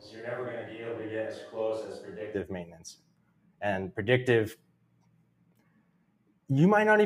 you're never going to be able to get as close as predictive maintenance. And predictive you might not